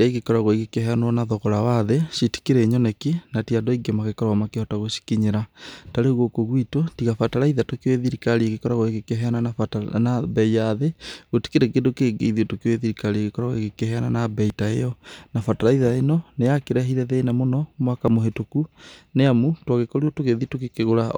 ĩgĩkoragwo ĩgĩkĩheanwo na thogora wa thĩ citikĩrĩ nyoneki na tĩ andũ aingĩ magĩkoragwo makĩhota gũcikinyĩra. Ta rĩũ gũkũ gwĩtũ tiga bataraitha tũ kĩũĩ thirikari ĩgĩ kĩheana na mbei ya thĩ gũtirĩ kĩndũ kĩngĩ ithũĩ tũ kĩu thirikari ĩgĩkoragwo ĩgĩkĩheana na mbei ta ĩyo na bataraitha ĩno nĩya kĩrehire thĩna mũno mwaka mũhĩtũkũ nĩ amũ twagĩkorirwo tũgĩthiĩ tũgĩkĩgũra